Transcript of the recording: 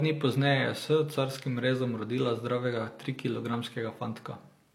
dni pozneje je s carskim rezom rodila zdravega trikilogramskega fantka.